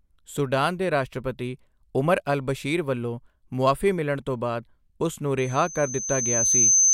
Sudan ਦੇ ਰਾਸ਼ਟਰਪਤੀ Omar al Bashir ਵੱਲੋਂ ਮੁਆਫ਼ੀ ਮਿਲਣ ਤੋਂ ਬਾਅਦ ਉਸ ਨੂੰ ਰਿਹਾਅ ਕਰ ਦਿੱਤਾ ਗਿਆ ਸੀ।